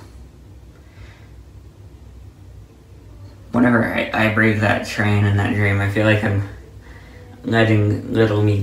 whenever I, I break that train and that dream, I feel like I'm letting little me